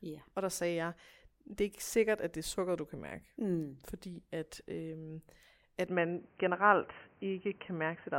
Yeah. Og der sagde jeg, det er ikke sikkert, at det er sukker, du kan mærke. Mm. Fordi at, øh, at man generelt ikke kan mærke sit